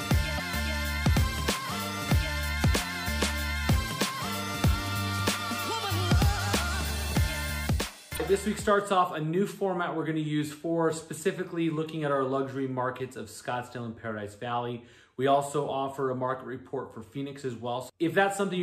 this week starts off a new format we're going to use for specifically looking at our luxury markets of Scottsdale and Paradise Valley. We also offer a market report for Phoenix as well. So if that's something